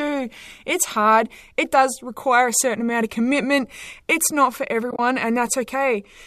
do? It's hard. It does require a certain amount of commitment. It's not for everyone, and that's okay.